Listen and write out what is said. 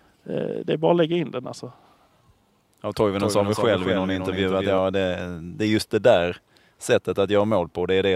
Eh, det är bara att lägga in den alltså. Ja, Toivonen sa väl själv i någon intervju att ja, det, det är just det där sättet att göra mål på, det är det